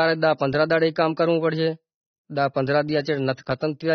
ڈھ پندرہ تاریخ کام کروو پڑسے، ڈھ پندرہ ڈین نتھ ختم چھے اج،